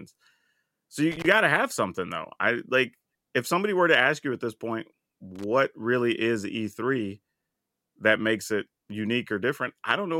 so you, you got to have something though i like if somebody were to ask you at this point, what really is E3 that makes it unique or different, I don't know